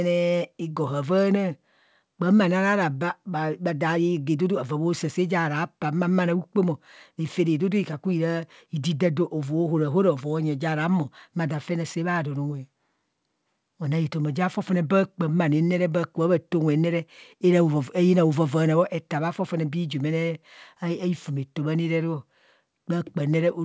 yinere igo haveana, kpam ani aaraba adaa ye igo idudu avaa bho saa saa ja raa paa ma nang ukpomo, refe idudu odoo horaho ja raa humo asaa bha donunwe. ana etoma ja fofone bhaa kpam bha ku bha taa unwem ne re, eying hovavaana mo eta bha fofone bhi jumene aifumeto bhani ma ni ru bhaa kpam